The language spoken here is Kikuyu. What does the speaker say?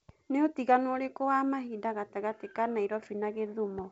ni utiganu ũrĩkũ wa mahĩnda gatagati ka naĩrobĩ na gĩthumo